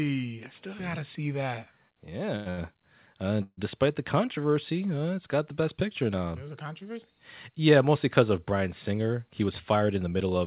I still got to see that. Yeah. Uh, despite the controversy, uh, it's got the best picture now. There's a controversy. Yeah, mostly because of Bryan Singer. He was fired in the middle of